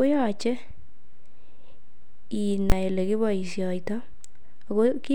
koyoche inai ole kipoishoito, ago